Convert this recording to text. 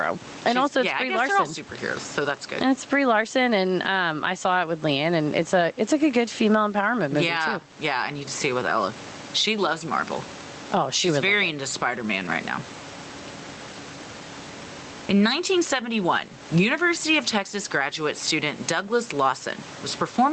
and also it's yeah, Brie I guess Larson. all superheroes, so that's good. And it's Brie Larson, and um, I saw it with Leanne, and it's a it's like a good female empowerment movie yeah, too. Yeah, I need to see it with Ella. She loves Marvel. Oh, she She's very into Spider Man right now. In 1971, University of Texas graduate student Douglas Lawson was performing